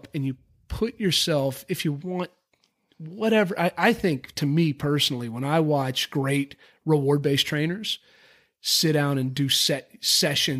and you put yourself, if you want whatever I, I think to me personally, when I watch great reward-based trainers sit down and do set sessions